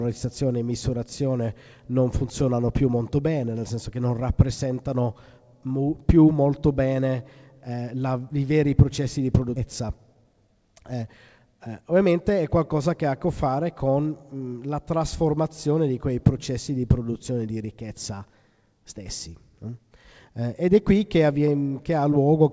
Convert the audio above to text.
valorizzazione e misurazione non funzionano più molto bene, nel senso che non rappresentano mo più molto bene eh, la, i veri processi di produzione ricchezza. Eh, eh, ovviamente è qualcosa che ha a che fare con mh, la trasformazione di quei processi di produzione di ricchezza stessi. Eh, ed è qui che, avvie, che ha luogo